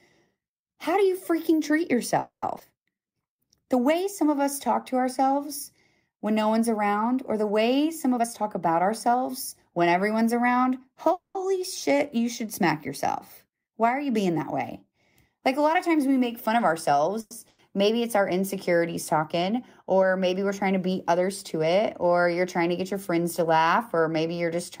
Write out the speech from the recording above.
how do you freaking treat yourself? The way some of us talk to ourselves when no one's around, or the way some of us talk about ourselves when everyone's around, holy shit, you should smack yourself. Why are you being that way? Like a lot of times we make fun of ourselves. Maybe it's our insecurities talking, or maybe we're trying to beat others to it, or you're trying to get your friends to laugh, or maybe you're just